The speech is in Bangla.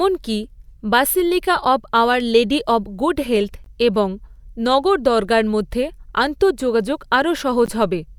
এমনকি, Basilica of Our Lady of Good Health এবং নগরদরগার মধ্যে আন্তঃযোগাযোগ আরও সহজ হবে।